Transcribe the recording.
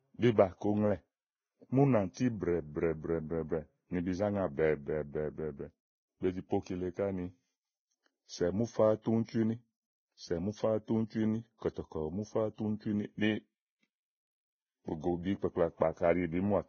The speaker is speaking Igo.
bí ba kó ŋlɛ́ɛ, mú nántì brɛ̀ brɛ̀ brɛ̀ ni bi zá ŋa bɛ̀ɛ bɛ̀ɛ bɛ̀ɛ. be zi po kile ká ni sɛ̀ mú fá túncúíní kɔ̀tɔ̀kɔ̀ múfá túncúíní kpàkplàkpà kàɖi bìí muà